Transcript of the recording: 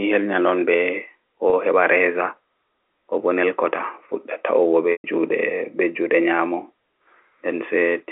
fingernails ko ceede waawde e ndiyam? Ko joomde ko foti makko faami